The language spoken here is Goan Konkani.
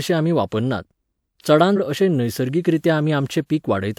आमी वापरनात, चडांत अशें नैसर्गीकरित्या आमी आमचें पीक वाडयतात